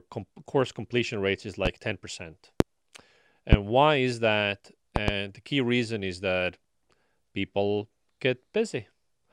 course completion rates is like ten percent. And why is that? And the key reason is that people get busy.